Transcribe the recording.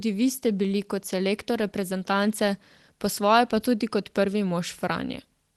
Tudi vi ste bili kot selektor reprezentance, po svoje pa tudi kot prvi mož Franje.